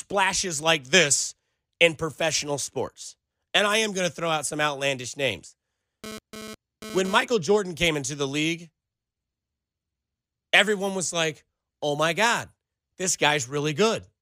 splashes like this in professional sports. And I am going to throw out some outlandish names. When Michael Jordan came into the league, everyone was like, oh my God, this guy's really good.